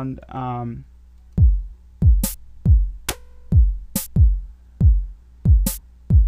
um,